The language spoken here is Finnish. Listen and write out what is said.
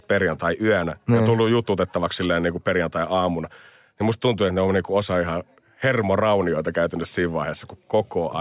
perjantai-yönä mm. ja niin. tullut jututettavaksi silleen niinku perjantai-aamuna. Niin musta tuntuu, että ne on niinku osa ihan hermoraunioita käytännössä siinä vaiheessa, kun koko